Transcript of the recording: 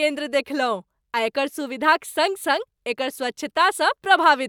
केन्द्र देखलहुँ आ एकर सुविधाक सङ्ग सङ्ग एकर स्वच्छतासँ प्रभावित